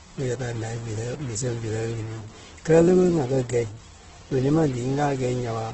e lɛ́ɛ pai m̀á veerɛ mii sɛŋ feerɛ ɣili mi kɛlɛ le ɓé ŋá kɛ̀ gɛ̂i. Lonii maa dii ŋgaa gɛi nya ɓa